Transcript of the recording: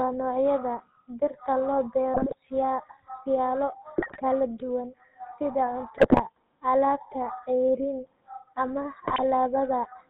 waa noocyada dhirta loo beero siyaalo kala duwan, sida cuntada, alaabta ceeriin, ama alaabada